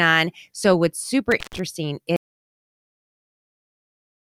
on. So, what's super interesting is